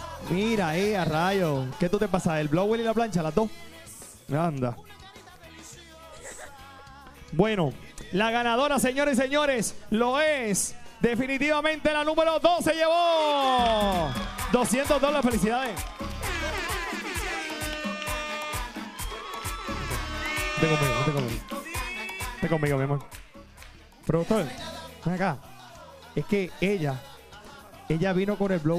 Mira, eh, a rayo. ¿Qué tú te pasas? ¿El blower y la plancha? ¿Las dos? Anda. Bueno, la ganadora, señores y señores, lo es. Definitivamente la número dos se llevó. 200 dólares, felicidades. Tengo conmigo, tengo miedo. Está conmigo, mi amor. Productor, ven acá. Es que ella, ella vino con el el